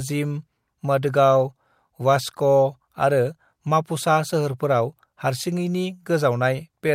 पानाजिम, मडगांव, वास्क' आरो मापुसा सोहोरफोराव हारसिङैनि गोजावनाय